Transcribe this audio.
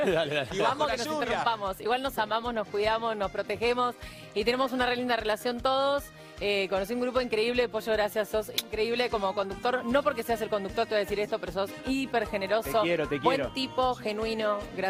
dale, dale. vamos que nos interrumpamos. Igual nos amamos, nos cuidamos, nos protegemos y tenemos una relinda linda relación todos. Eh, conocí un grupo increíble, Pollo, gracias, sos increíble como conductor. No porque seas el conductor, te voy a decir esto, pero sos hiper generoso. Te quiero, te quiero. Buen tipo, genuino,